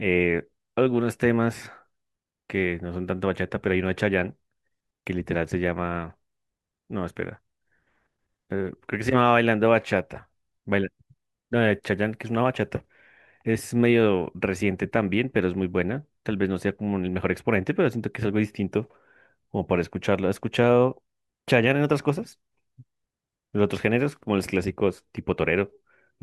eh, algunos temas que no son tanto bachata, pero hay uno de Chayanne, que literal se llama... No, espera. eh, creo que se llama Bailando Bachata. Baila- no, de Chayanne, que es una bachata. Es medio reciente también, pero es muy buena. Tal vez no sea como el mejor exponente, pero siento que es algo distinto como para escucharlo. ¿Has escuchado Chayanne en otras cosas? En otros géneros, como los clásicos tipo torero.